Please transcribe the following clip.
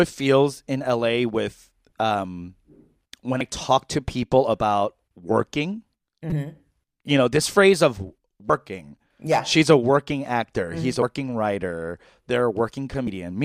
it feels in la with um when i talk to people about working mm-hmm. you know this phrase of working yeah she's a working actor mm-hmm. he's a working writer they're a working comedian